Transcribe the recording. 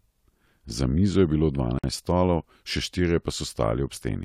Za mizo je bilo dvanajst stolov, še štirje pa so stali ob steni.